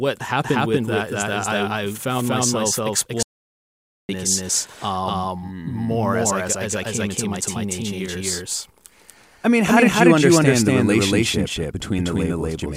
what happened with that is that I found myself exploring Jamaicanness um, mm. more as I as I came into my teenage years I mean, how did you understand the relationship between the labels Jamaican